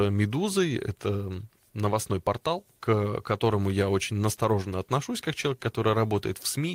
«Медузой», это новостной портал, к которому я очень настороженно отношусь, как человек, который работает в СМИ.